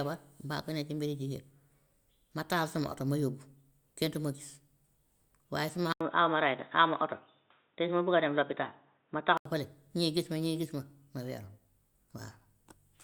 feebar, mbaa ku ne ci mbiri jigéen ma taal sama oto ma yóbbu kenn du ma gis, waaye su ma amul awma rider, awma oto tey su ma buggee dem lópitaal ma taxaw fële ñii gis ma ñii gis ma ma weeru waa.